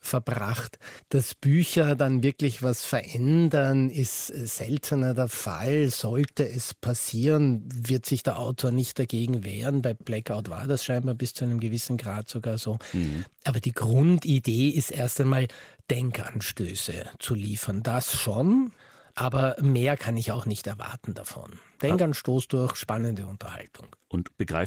verbracht. Dass Bücher dann wirklich was verändern, ist äh, seltener der Fall. Sollte es passieren, wird sich der Autor nicht dagegen wehren. Bei Blackout war das scheinbar bis zu einem gewissen Grad sogar so. Mhm. Aber die Grundidee ist erst einmal Denkanstöße zu liefern. Das schon, aber mehr kann ich auch nicht erwarten davon. Denk an Stoßdurch, spannende Unterhaltung. Und begreifen